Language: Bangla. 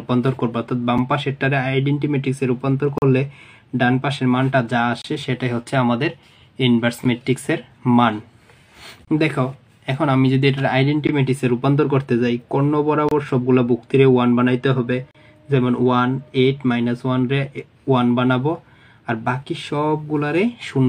রূপান্তর করবো অর্থাৎ বাম পাশেরটারে আইডেন্টি মেট্রিক্সে রূপান্তর করলে ডান পাশের মানটা যা আসে সেটাই হচ্ছে আমাদের ইনভার্স মেট্রিক্সের মান দেখো এখন আমি যদি এটার আইডেন্টি মেট্রিক্সে রূপান্তর করতে যাই কর্ণ বরাবর সবগুলো বুক্তিরে ওয়ান বানাইতে হবে যেমন ওয়ান এইট মাইনাস ওয়ানরে ওয়ান বানাবো আর বাকি সবগুলারে শূন্য